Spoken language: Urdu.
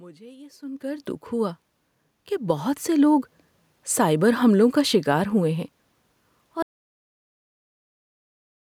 مجھے یہ سن کر دکھ ہوا کہ بہت سے لوگ سائبر حملوں کا شکار ہوئے ہیں اور